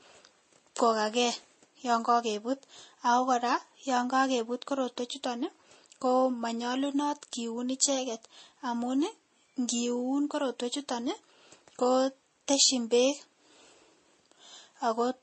kokake yon kokebut, ako koraa yon kokebut korotwechuton ii komonyolunot kiun icheket amu ingiun korotwechuton ii koteshin beek, ako